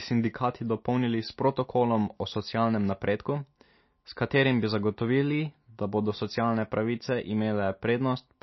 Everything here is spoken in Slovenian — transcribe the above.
sindikati dopolnili s protokolom o socialnem napredku, s katerim bi zagotovili, da bodo socialne pravice imele prednost